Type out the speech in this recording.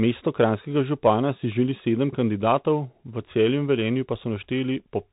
Mesto kranjskega župana si želi sedem kandidatov, v Celju in Velenju pa so našteli po